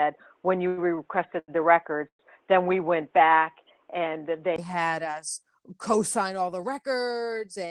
when you requested the records then we went back and they had us co-sign all the records